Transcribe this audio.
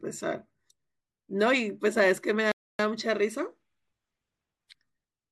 pesar. No, y pues sabes que me da mucha risa